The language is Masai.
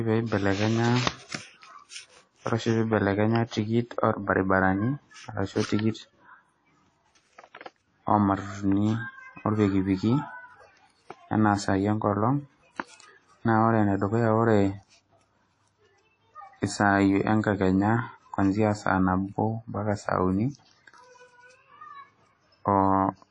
peeibelekenya ore oshi peeibelekenya tikit orbaribarani arashu tikit oo matatuni orpikipiki enaa sai enkolong' naa ore ene dukuya naa ore isai enkakenya kuanzia saa nabo mpaka saa uni, oo